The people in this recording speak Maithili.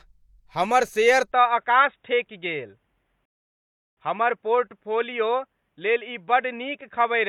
हमर शेयर तँ अकास ठेकि गेल! हमर पोर्टफोलियो लेल ई बड़ नीक खबरि